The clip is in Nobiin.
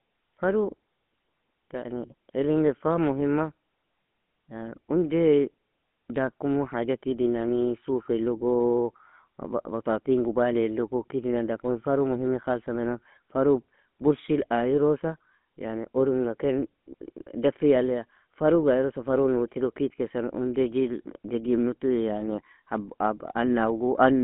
Faru yani ilin gefan muhimma, yan unde dakumu haja kidinani sufea logo ba_batatain gubale logo kidinan dakumu faru muhimme khalsa menon. Faru burshil ayiroosa, orimga ken defiya lea. Faru ga ayiroosa farun uotilog kidkesan unde جيل قديم nutui yani anaw gui anno